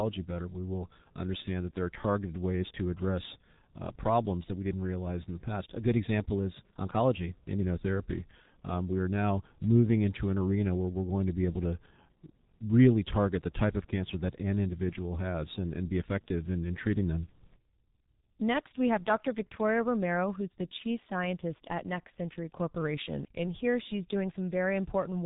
biology better, we will understand that there are targeted ways to address uh, problems that we didn't realize in the past. A good example is oncology, immunotherapy. Um, we are now moving into an arena where we're going to be able to really target the type of cancer that an individual has and, and be effective in, in treating them. Next, we have Dr. Victoria Romero, who's the chief scientist at Next Century Corporation. And here she's doing some very important